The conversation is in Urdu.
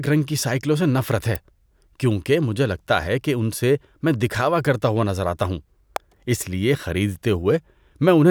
رنگ کی سائیکلوں سے نفرت ہے کیونکہ مجھے لگتا ہے کہ ان سے میں دکھاوا کرتا ہوا نظر آتا ہوں، اس لیے خریدتے ہوئے میں انہیں